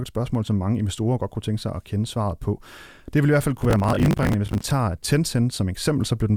et spørgsmål, som mange investorer godt kunne tænke sig at kende svaret på. Det vil i hvert fald kunne være meget indbringende, hvis man tager Tencent som eksempel, så blev den